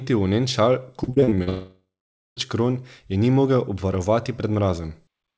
niti volnen šal, kupljen v Milanu kron, je ni mogel obvarovati pred mrazom.